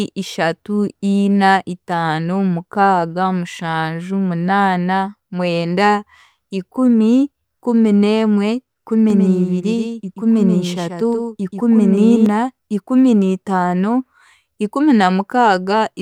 ishatu, ina, itaano, mukaaga, mushanju, munaana, mwenda, ikumi, kumuneemwe, kuminiibiri, ikuminiishatu, ikuminiina, ikuminiitaano, ikuminamukaaga,